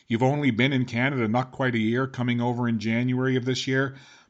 You've only been in Canada not quite a year, coming over in January of this year.